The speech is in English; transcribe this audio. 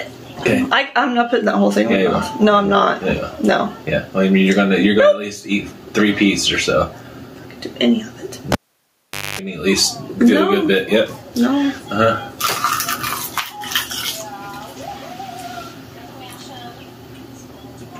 Okay. I, I'm not putting that whole thing in Yeah, you mouth. No, I'm not. Yeah, No, yeah. Well, I mean, you're gonna you're gonna at least eat three pieces or so. do any of can eat at least do a good bit. Yep. No. Uh